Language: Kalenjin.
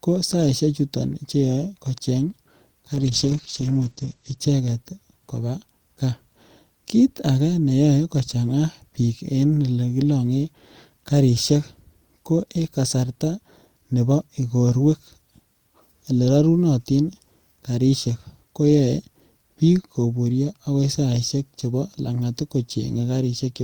ko saishek chuton ngunon che yoe kocheng che imuti icheget kobaa gaa, kiit age neyoe kochanga biik en ole kilongen garishek ko en kasarta nebo igorwek ole rorunotin garishek koyoe biik koburyo agoi saishek chebo langat ii kochenge garishek